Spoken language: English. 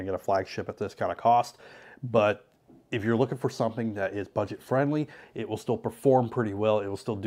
to get a flagship at this kind of cost. But if you're looking for something that is budget friendly, it will still perform pretty well. It will still do